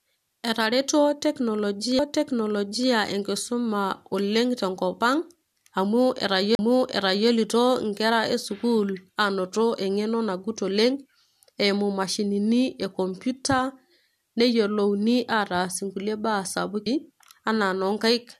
Etareto cs teknologia cs enkisuma oleng tenkopang amu etayioloto nkera esukul anoto engeno nagut oleng eimu mashinini ekompyuta neyiolouni ataas nkulie baa sapukin anaa enonkaik